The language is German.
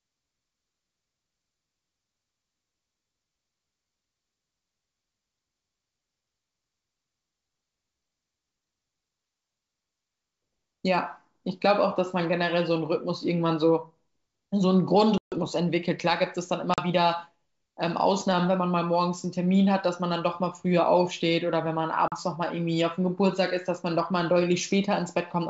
Ja, ich glaube auch, dass man generell so einen Rhythmus irgendwann so, so einen Grundrhythmus entwickelt. Klar gibt es dann immer wieder ähm, Ausnahmen, wenn man mal morgens einen Termin hat, dass man dann doch mal früher aufsteht oder wenn man abends noch mal irgendwie auf dem Geburtstag ist, dass man doch mal deutlich später ins Bett kommt.